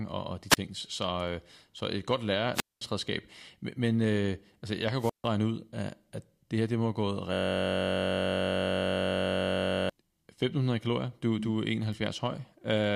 og, og de ting. Så, øh, så et godt lære, læringsredskab. Men, men øh, altså, jeg kan regne ud, at, at det her det må have gået 1500 kalorier, du, du er 71 høj.